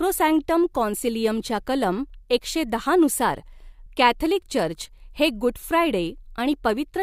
Sacrosanctum कॉन्सिलियमच्या कलम एकशे दहानुसार कॅथलिक चर्च हे गुड फ्रायडे आणि पवित्र